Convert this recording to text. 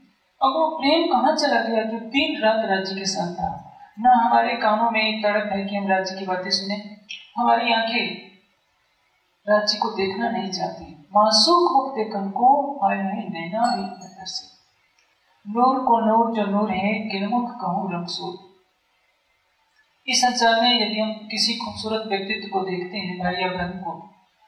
अब वो प्रेम कहाँ चला गया जो तीन रात राज्य के साथ था ना हमारे कानों में तड़प है कि हम राज्य की बातें सुने हमारी आंखें राज्य को देखना नहीं चाहती मासूक होते कनको को हाय नैना एक नजर से नूर को नूर जो नूर है गिरमुख कहूँ रंगसूर इस संसार में यदि हम किसी खूबसूरत व्यक्तित्व को देखते हैं भाई या बहन को